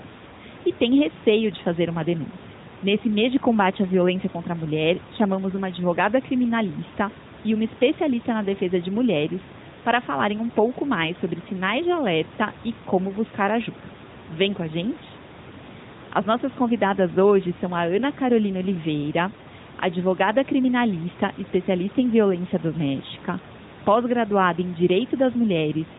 amigos, e têm receio de fazer uma denúncia. Nesse mês de combate à violência contra a mulher, chamamos uma advogada criminalista e uma especialista na defesa de mulheres para falarem um pouco mais sobre sinais de alerta e como buscar ajuda. Vem com a gente! As nossas convidadas hoje são a Ana Carolina Oliveira, advogada criminalista, especialista em violência doméstica, pós-graduada em Direito das Mulheres